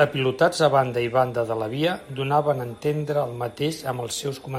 apilotats a banda i banda de la via, donaven a entendre el mateix amb els seus